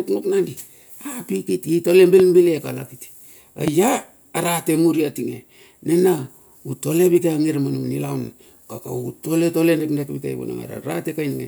nuknuk nandi ea pikiti tole bilbile kala kitit ai ia arate muri atinge nana utole vike angir manum nilaun kaka u toletole dekdek wakei vunang a rarate ka ininge